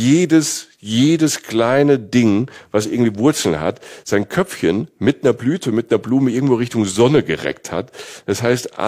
jedes, jedes kleine Ding, was irgendwie Wurzeln hat, sein Köpfchen mit einer Blüte, mit einer Blume irgendwo Richtung Sonne gereckt hat. Das heißt,